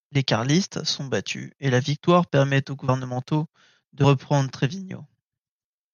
Les carlistes sont battus et la victoire permet aux gouvernementaux de reprendre Treviño.